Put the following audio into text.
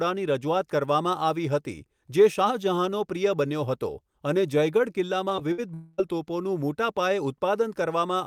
ઘોડાની રજૂઆત કરવામાં આવી હતી, જે શાહજહાંનો પ્રિય બન્યો હતો, અને જયગઢ કિલ્લામાં વિવિધ તોપોનું મોટા પાયે ઉત્પાદન કરવામાં